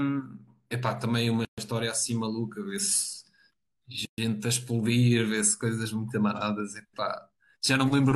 epá, também uma história assim maluca, vê-se gente a explodir, vê-se coisas muito amaradas, epá. Já não me lembro